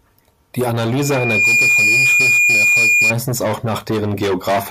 Die Analyse einer Gruppe von Inschriften erfolgt meistens auch nach deren geographischen